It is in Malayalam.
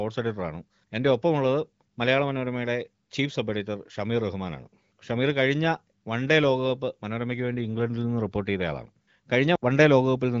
സ്പോർട്സ് എഡിറ്ററാണ് എൻ്റെ ഒപ്പമുള്ളത് മലയാള മനോരമയുടെ ചീഫ് സബ് എഡിറ്റർ ഷമീർ റഹ്മാനാണ് ഷമീർ കഴിഞ്ഞ വൺ ഡേ ലോകകപ്പ് മനോരമയ്ക്ക് വേണ്ടി ഇംഗ്ലണ്ടിൽ നിന്ന് റിപ്പോർട്ട് ചെയ്ത ആളാണ് കഴിഞ്ഞ വൺ ഡേ ലോകകപ്പിൽ